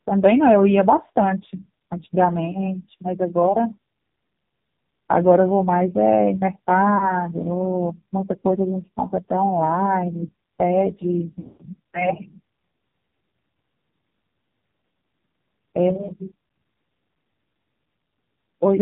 também não, eu ia bastante antigamente, mas agora. Agora eu vou mais é, em mercado, eu- muita coisa a gente compra até online, pede. né? É, hoje